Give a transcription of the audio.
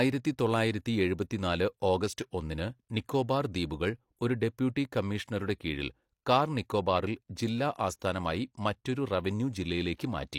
ആയിരത്തി തൊള്ളായിരത്തി എഴുപത്തിനാല് ഓഗസ്റ്റ് ഒന്നിന്, നിക്കോബാർ ദ്വീപുകൾ ഒരു ഡെപ്യൂട്ടി കമ്മീഷണറുടെ കീഴിൽ, കാർ നിക്കോബാറിൽ ജില്ലാ ആസ്ഥാനമായി മറ്റൊരു റവന്യൂ ജില്ലയിലേക്ക് മാറ്റി.